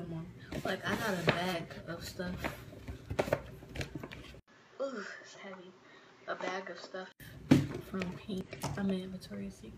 them on like i got a bag of stuff Ooh, it's heavy a bag of stuff from pink i in victoria's secret